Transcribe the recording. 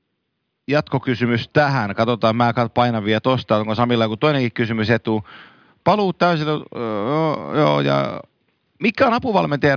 jatkokysymys tähän. Katsotaan, mä painan vielä tosta. Onko Samilla joku toinenkin kysymys etu? Paluu täysin, joo, joo, ja mikä on apuvalmentajan